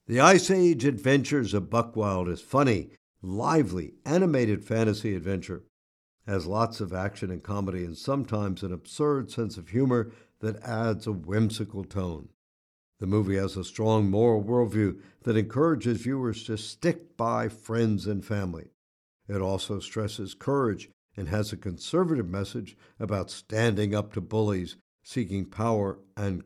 The Ice Age Adventures of Buckwild is funny, lively, animated fantasy adventure has lots of action and comedy and sometimes an absurd sense of humor that adds a whimsical tone. The movie has a strong moral worldview that encourages viewers to stick by friends and family. It also stresses courage and has a conservative message about standing up to bullies seeking power and